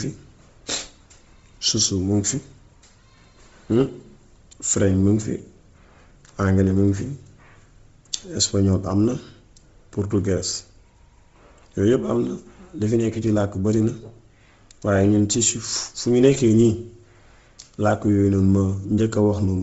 fi, susu mooŋ fi, fren muŋ fi, àngale muŋ fi, espagnole am na, purtugees. Yooyu yépp am na. Li fi nekk ci làkk barina. Waaye ñun ci fu ñu nekkee nii làkk yooyu ma njëkk a wax noonu